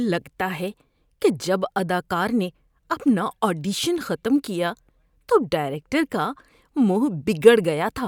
لگتا ہے کہ جب اداکار نے اپنا آڈیشن ختم کیا تو ڈائریکٹر کا منہ بگڑ گیا تھا۔